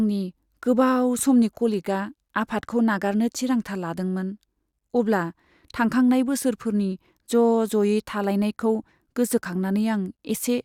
आंनि गोबाव समनि क'लिगआ आफादखौ नागारनो थिरांथा लादोंमोन, अब्ला थांखांनाय बोसोरफोरनि ज' ज'यै थालायनायखौ गोसोखांनानै आं एसे